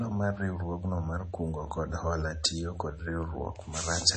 mar riwruogno mar kungo kod hola tiyo kod riwruok marach